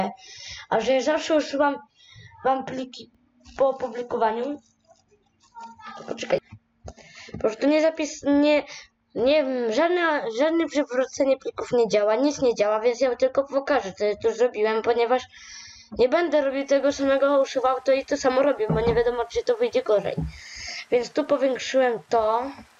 a że ja zawsze usuwam wam pliki po opublikowaniu. Poczekaj. Po prostu nie zapis, nie, nie wiem, żadne, żadne przywrócenie plików nie działa, nic nie działa, więc ja tylko pokażę, co ja tu zrobiłem, ponieważ nie będę robił tego samego, uszywał, to i to samo robię, bo nie wiadomo, czy to wyjdzie gorzej. Więc tu powiększyłem to.